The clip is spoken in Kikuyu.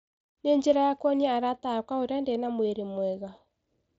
Ni njira ya kũonia arata akwa uria ndina mwiri mwega.